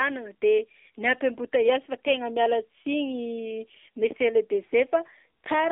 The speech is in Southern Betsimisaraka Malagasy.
nandianana de niampy embouteillages fa tegna miala tsiny monsieur le DG fa tara